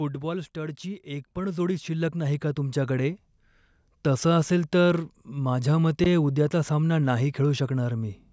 Football स्टडची एकपण जोडी शिल्लक नाही का तुमच्याकडे? तसं असेल तर माझ्या मते उद्याचा सामना नाही खेळू शकणार मी.